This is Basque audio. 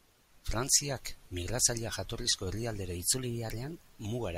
Frantziak migratzaileak jatorrizko herrialdera itzuli beharrean, mugara